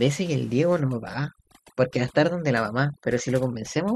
Parece que el Diego no va, porque va a estar donde la mamá, pero si lo convencemos,